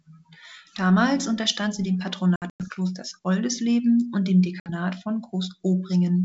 Damals unterstand sie dem Patronat des Klosters Oldisleben und dem Dekanat von Großobringen.